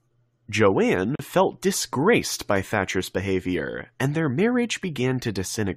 JoAnn felt disgraced by Thatcher's behaviour, and their marriage began to disintegrate.